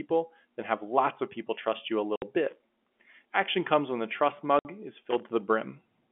people than have lots of people trust you a little bit. Action comes when the trust mug is filled to the brim.